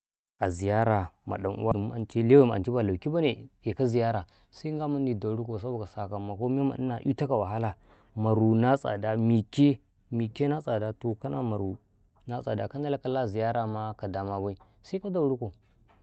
﻿A ziyara ma ɗan-uwa dum anchai lewai ma anchai ba lawkebane ekaw ziyara se Ngaman daurukaw saboka saka mako memma ɗina itakaw wahala maru na tsada meke, meke na tsada doh kuma maru na tsada ka Ndala kalaa ziyarama ka dama bai seka dauruko